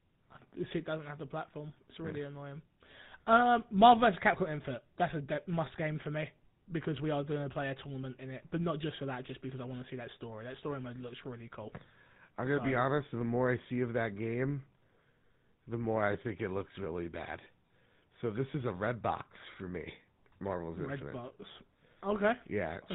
It doesn't have the platform. It's really yeah. annoying. Um, Marvel vs. Capcom Infinite. That's a de- must game for me because we are doing a player tournament in it, but not just for that. Just because I want to see that story. That story mode looks really cool. I'm gonna so. be honest. The more I see of that game, the more I think it looks really bad. So this is a red box for me. Marvel's Infinite. Red box. Okay. Yeah, okay.